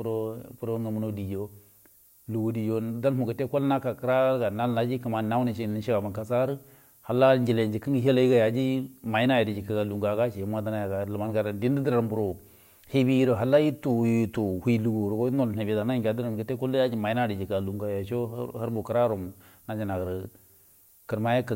fudo ngamu-no dieyo, lugu dioyo gamuroi ketta kol gudo naka kiraga nan naji nan wuni naji shugaban kasaa hallah jilen ngayo naji maina ye waci humogen dindi ndar buru ge do halla nutu wi do, wutu hui lugu do halla naji maina kurbu kiramun